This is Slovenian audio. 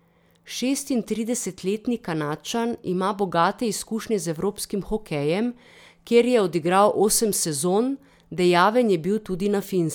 Šestintridesetletni Kanadčan ima bogate izkušnje z evropskim hokejem, kjer je odigral osem sezon, dejaven je bil tudi na